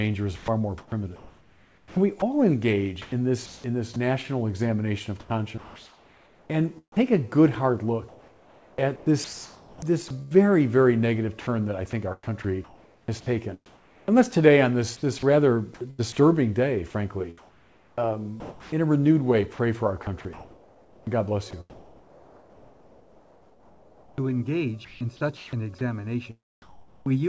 dangerous, far more primitive? Can we all engage in this, in this national examination of conscience and take a good hard look at this this very, very negative turn that I think our country has taken. And let's today, on this, this rather disturbing day, frankly, um, in a renewed way, pray for our country. And God bless you. To engage in such an examination, we use